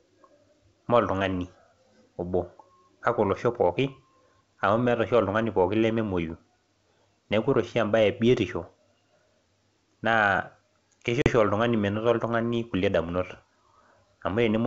imme oltungani obo. kake olosho pooki, amu meeta oshi oltungani lememuoyu. neku ore sohi ebae ebiotisho, kisho oshi oltungani menoto kulie damunot. amu tenemuoyu